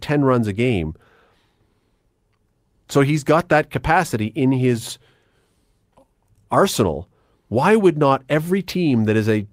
10 runs a game, so he's got that capacity in his arsenal. Why would not every team that is a